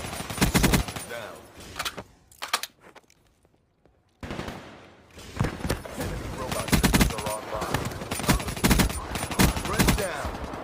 Down.